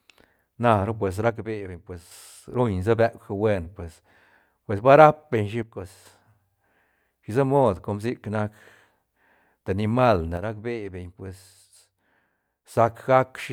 na ru pues rac be beñ pues ruñ sa beuk buen pues- pues va rap beñ shi pues shisa mod com sic nac te nimal ne rac be beñ pues sac gac shi